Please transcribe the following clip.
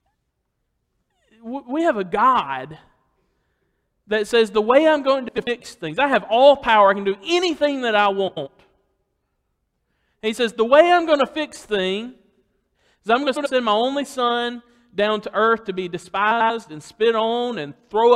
we have a God that says, the way I'm going to fix things, I have all power, I can do anything that I want. And he says, the way I'm going to fix things is I'm going to send my only son down to earth to be despised and spit on and throw